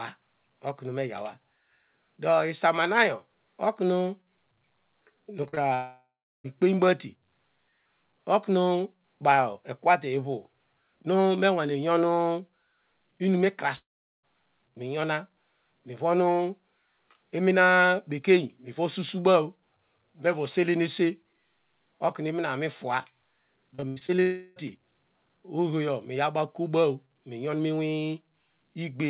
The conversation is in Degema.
oknu meyawa do isomanayo oknu nukru ararar mikpenbate oknu baw ikwate ivu nu me nwome nyon inumu ikraabaw minyona mi von imina bekeiny nu susu baw mevo selenense oknu imina mifua oho nu iselenesbate ohoyo miyawba koba minyon mi- i igbe.